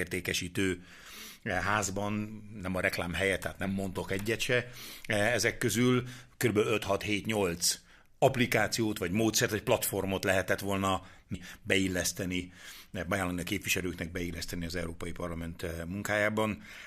értékesítő házban, nem a reklám helye, tehát nem mondok egyet se ezek közül kb. 5-6-7-8 applikációt, vagy módszert, vagy platformot lehetett volna beilleszteni ajánlani a képviselőknek beilleszteni az Európai Parlament eh, munkájában.